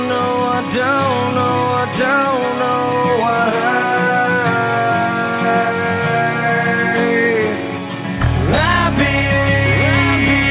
know, I don't know, I don't know why.